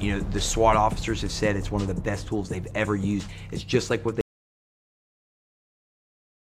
you know, the SWAT officers have said it's one of the best tools they've ever used. It's just like what they